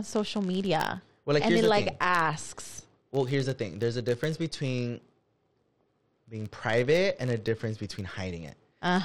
social media? Well, like, and it like thing. asks. Well, here's the thing. There's a difference between being private and a difference between hiding it. Uh